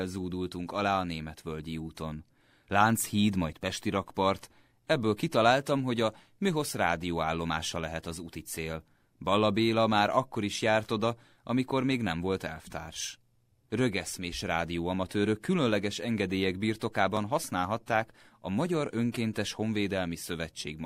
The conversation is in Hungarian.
zúdultunk alá a Németvölgyi úton. Lánchíd, majd Pesti rakpart, ebből kitaláltam, hogy a Mihosz állomása lehet az úti cél. Balla Béla már akkor is járt oda, amikor még nem volt elvtárs. Rögeszmés rádióamatőrök különleges engedélyek birtokában használhatták a Magyar Önkéntes Honvédelmi Szövetség